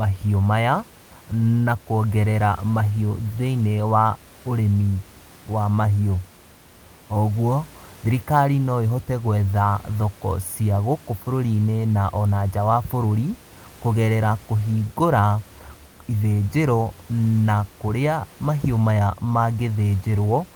mahiũ maya na kuongerera mahiũ thĩiniĩ wa ũrĩmi wa mahi , oũguo thirikari noĩhote gwetha thoko cia gũkũ bũrũri-inĩ na ona nja ya bũrũri, kũgerera kũhingũra ithĩnjĩro na kũria mahiũ maya mangĩthĩnjĩrwo,